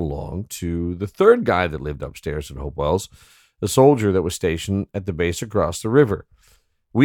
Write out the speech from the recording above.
belonged to the third guy that lived upstairs in Hopewell's, the soldier that was stationed at the base across the river. We